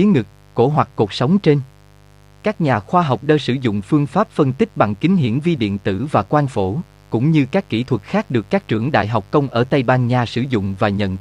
ngực, cổ hoặc cột sống trên. Các nhà khoa học đã sử dụng phương pháp phân tích bằng kính hiển vi điện tử và quang phổ, cũng như các kỹ thuật khác được các trưởng đại học công ở Tây Ban Nha sử dụng và nhận